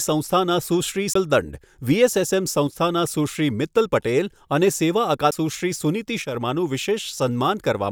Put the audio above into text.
સંસ્થાના સુશ્રી દંડ, વીએસએસએમ સંસ્થાના સુશ્રી મિત્તલ પટેલ અને સેવા અકાદમીના સુશ્રી સુનીતિ શર્માનું વિશેષ સન્માન કરવામાં